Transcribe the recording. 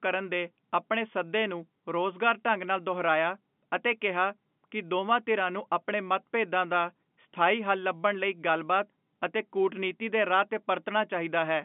ਕਰਨ ਦੇ ਆਪਣੇ ਸੱਦੇ ਨੂੰ ਜ਼ੋਰਦਾਰ ਢੰਗ ਨਾਲ ਦੁਹਰਾਇਆ ਅਤੇ ਕਿਹਾ ਕਿ ਦੋਵਾਂ ਧਿਰਾਂ ਨੂੰ ਆਪਣੇ ਮਤਭੇਦਾਂ ਦਾ ਸਥਾਈ ਹੱਲ ਲੱਭਣ ਲਈ ਗੱਲਬਾਤ ਅਤੇ ਕੂਟਨੀਤੀ ਦੇ ਰਾਹ ਤੇ ਪਰਤਣਾ ਚਾਹੀਦਾ ਹੈ।